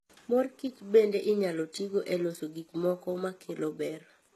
Mor Kicho bende inyalo tigo e loso gik moko makelo ber.